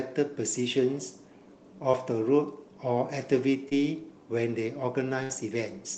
selected positions of the road for activity when they organise events